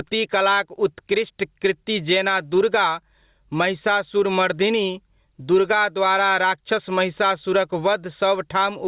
मूर्तिकलाक उत्कृष्ट कृति जेना दुर्गा, महिषासुरमर्धिनी, दुर्गा द्वारा राक्षस महिषासुरक वध सभठाम